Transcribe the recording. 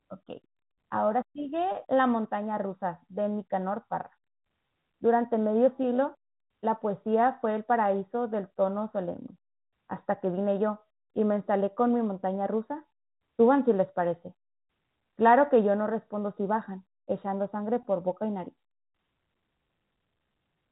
Ok. Ahora sigue La montaña rusa de Nicanor Parra. Durante medio siglo, la poesía fue el paraíso del tono solemne. Hasta que vine yo y me instalé con mi montaña rusa. Suban si les parece. Claro que yo no respondo si bajan, echando sangre por boca y nariz.